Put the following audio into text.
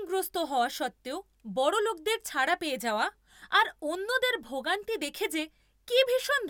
ঋণগ্রস্ত হওয়া সত্ত্বেও বড়লোকদের ছাড়া পেয়ে যাওয়া আর অন্যদের ভোগান্তি দেখে যে কি ভীষণ